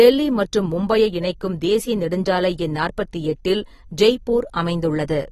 டெல்லி மற்றும் மும்பையை இணைக்கும் தேசிய நெடுஞ்சாலை எண் நாற்பத்தி எட்டில் ஜெய்ப்பூர் அமைந்துள்ளது.